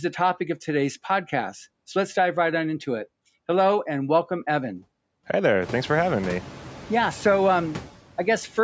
the topic of today's podcast. So let's dive right on into it. Hello and welcome, Evan. Hi there. Thanks for having me. Yeah. So um, I guess